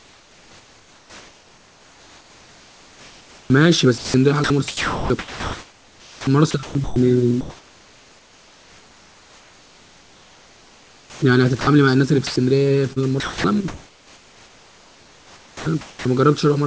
ماشي بس اسكندريه حاجه ومرسى علم حاجه بصراحه اسك- مرسى علم يعني يعني هتتعاملي مع الناس اللي في اسكندريه في مرسى علم حلو انا ما جربتش اروح